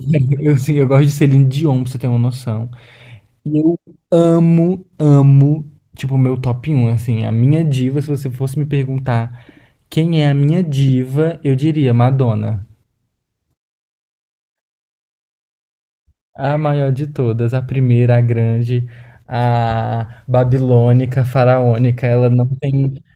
eu, assim, eu gosto de Celine Dion, pra você ter uma noção. E eu amo, amo, tipo, o meu top um assim, a minha diva, se você fosse me perguntar quem é a minha diva, eu diria Madonna. A maior de todas, a primeira, a grande, a babilônica, faraônica, ela não tem,